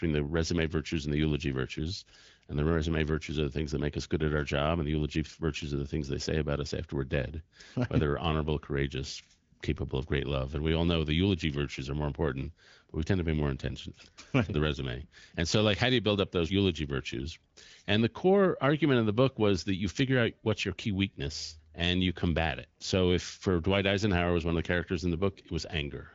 between the resume virtues and the eulogy virtues. And the resume virtues are the things that make us good at our job, and the eulogy virtues are the things they say about us after we're dead, right. whether we're honorable, courageous, capable of great love. And we all know the eulogy virtues are more important, but we tend to pay more attention right. to the resume. And so, like, how do you build up those eulogy virtues? And the core argument in the book was that you figure out what's your key weakness and you combat it. So, if for Dwight Eisenhower was one of the characters in the book, it was anger.